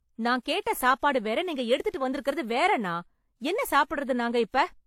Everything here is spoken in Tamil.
நான் கேட்ட சாப்பாடு வேற, நீங்க எடுத்துட்டு வந்துருக்கறது வேற அண்ணா. என்ன சாப்பிடறது நாங்க இப்ப?